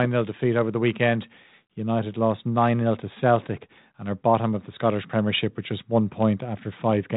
0 defeat over the weekend. United lost 9 0 to Celtic and are bottom of the Scottish Premiership with just one point after five